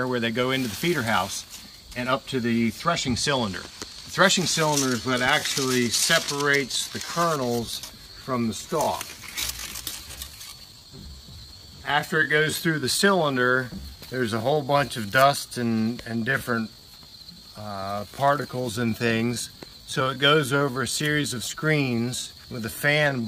where they go into the feeder house and up to the threshing cylinder. The threshing cylinder is what actually separates the kernels from the stalk. After it goes through the cylinder, there's a whole bunch of dust and, and different uh, particles and things. So it goes over a series of screens with a fan